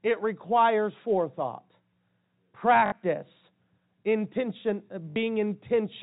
it requires forethought, practice, intention, being intentional